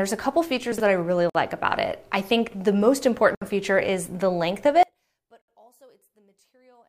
there's a couple features that I really like about it. I think the most important feature is the length of it, but also it's the material